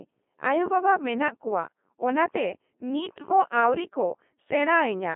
ᱟᱭᱳ ᱵᱟᱵᱟ ᱢᱮᱱᱟᱜ ᱠᱚᱣᱟ ᱾ ᱚᱱᱟᱛᱮ ᱱᱤᱛᱦᱚᱸ ᱟᱣᱨᱤ ᱠᱚ ᱥᱮᱬᱟ ᱟᱹᱧᱟᱹ